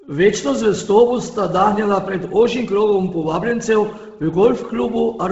Večno zvestobo sta dahnila pred ožjim krogom povabljencev v golf klubu